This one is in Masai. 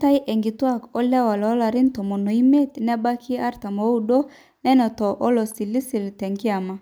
inkituaak olewa loolarin tomon oimiet nebaiki artam ooudo nenoto olosilisil tenkiama